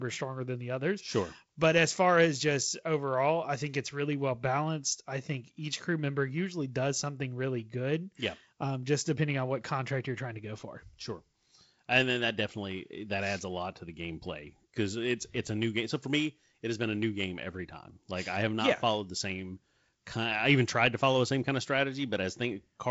is stronger than the others. Sure. But as far as just overall, I think it's really well balanced. I think each crew member usually does something really good. Yeah. Um, just depending on what contract you're trying to go for. Sure. And then that definitely that adds a lot to the gameplay because it's it's a new game. So for me, it has been a new game every time. Like I have not yeah. followed the same. Kind of, I even tried to follow the same kind of strategy, but as things